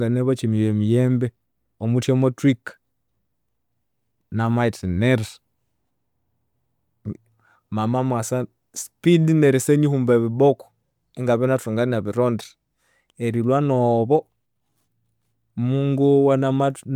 inganimubakyimirya emiyembe, omuthi amathwika namayithinira. Mama mwasa speed nerisanyihumba ebiboko ingabirinathunga nebironda. Erilhwa nobo, mungowa